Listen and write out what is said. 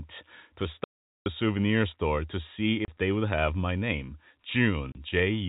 to stop the souvenir store to see if they would have my name, June, J